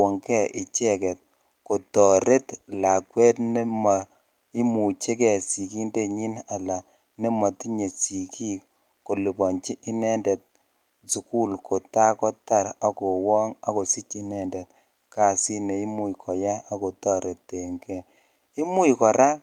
kon gei icheget kotaret lakwet ne ma imuchi gei sikindenyi ala ne matinye sikiik kolipanchi inendet sukul kota kotar ak kowang' akosich inedet kasit nemuchi koyai ako tareten gei. Imuchi kora